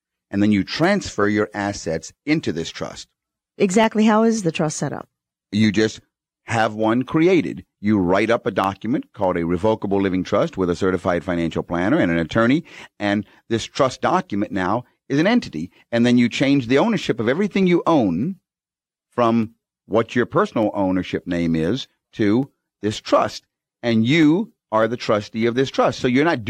and then you transfer your assets into this trust. Exactly how is the trust set up? You just have one created. You write up a document called a revocable living trust with a certified financial planner and an attorney. And this trust document now is an entity. And then you change the ownership of everything you own from what your personal ownership name is to this trust. And you are the trustee of this trust. So you're not